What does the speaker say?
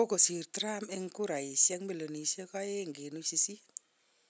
Kagosiir Trump eng kuraisiek milionisiek 2.8.